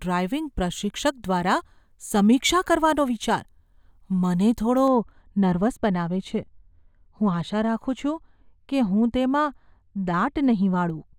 Driving પ્રશિક્ષક દ્વારા સમીક્ષા કરવાનો વિચાર મને થોડો નર્વસ બનાવે છે. હું આશા રાખું છું કે હું તેમાં દાટ નહીં વાળું.